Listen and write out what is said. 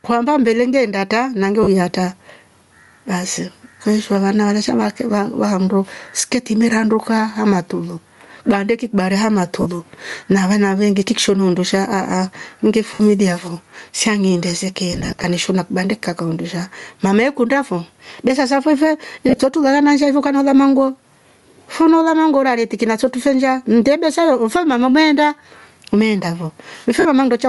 kwamba mbelengenda nata nanguywi harta basi kwissho varna aleshama waki wa- wahamdu sketi meradondoka amartulo wandeke kibar hama tulo na wana vengi kiksho miundusha ahh ungefumilia vo sainyi ndezeke la kaleshura kubandika kaundusha mamekundafo besa za zavwevwe nitotu lela manshevo ukanalwa manguo hunola mangur ura reteke maskto fenjia mtebese ohh farmamo meenda meenda vo ifovo mando kchako